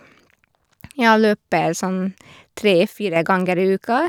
Jeg løper sånn tre fire ganger i uka.